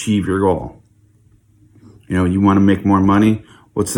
achieve your goal. You know, you want to make more money. What's